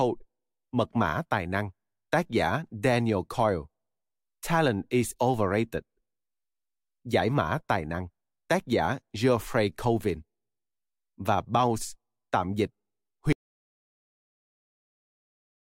Code, Mật mã tài năng, tác giả Daniel Coyle, Talent is Overrated, Giải mã tài năng, tác giả Geoffrey Colvin và Bounce, tạm dịch, huyền